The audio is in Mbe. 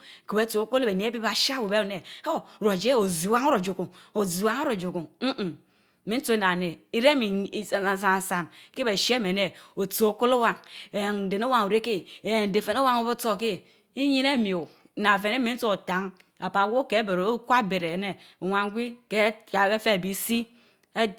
keh beh tsó okolo behni ebaa shaa aweh enèh, beh ruun enèh huh! rurjie oziwan orojie hun, oziwan orojie kun. nnhm nhm. min tsò nnan nèh, ireh mi san san san san kehbeh shie mi eneh otsi okolo wan eehm. neh owan oreh keh eehmm. deh feneh owan otsó kéh iyinemi o, nna fe neh minsor otaan apaagwi okeh ébereh okwa ebereh néh owan gwi keh feh ubi isi,